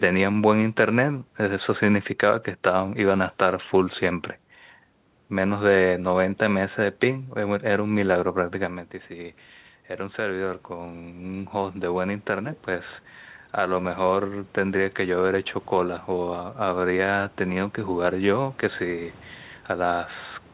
tenían buen internet, eso significaba que estaban, iban a estar full siempre. Menos de 90 ms de ping era un era un milagro prácticamente. Y si era un servidor con un host de buen internet, pues a lo mejor tendría que yo haber hecho cola o a- habría tenido que jugar yo, que si a las